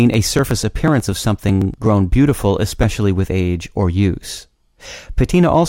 mean a surface appearance of something grown beautiful, especially with age or use. Patina also